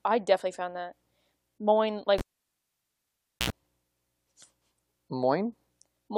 I definitely found that. Mowing, like Mowing?